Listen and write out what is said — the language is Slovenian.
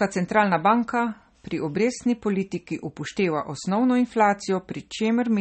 centralna banka pri obrestni politiki upošteva osnovno inflacijo, pri čemer